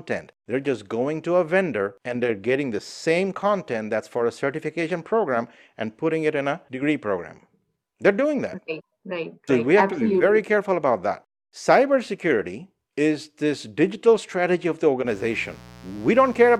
content. They're just going to a vendor and they're getting the same content that's for a certification program and putting it in a degree program. They're doing that. Right, right. So we have Absolutely. to be very careful about that. Cybersecurity is this digital strategy of the organization. We don't care